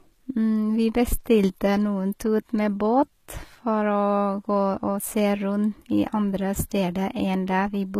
Vi bestilte noen tur med båt for å gå og se rund i andre steder enn der vi